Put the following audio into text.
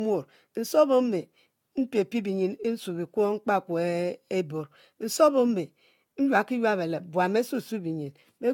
e'muor, nsuom ome mpie nsue bikuo mkpakuo e'bon, nsuom ome nyuab kiyuab beleb, buan be susue binyin